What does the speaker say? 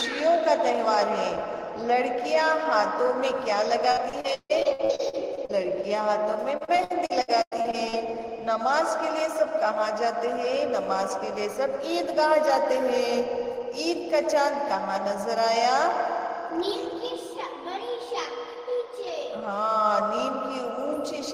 खुशियों का त्यौहार है लड़कियां हाथों में क्या लगाती है लड़कियां हाथों में मेहंदी लगाती है नमाज के लिए सब कहाँ जाते हैं नमाज के लिए सब ईद ईदगाह जाते हैं ईद का चांद कहाँ नजर आया नीम की बड़ी शाख के पीछे हाँ नीम की ऊंची